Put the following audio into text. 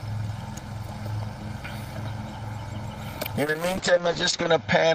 In the meantime, I'm just gonna pan